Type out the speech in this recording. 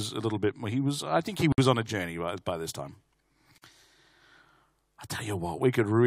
a little bit, he was, I think he was on a journey by, by this time. I tell you what, we could